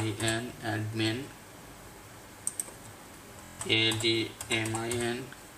admin admin